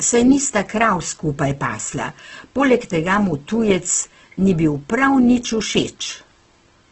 Saj nista krav skupaj pasla, poleg tega mu tujec ni bil prav nič všeč.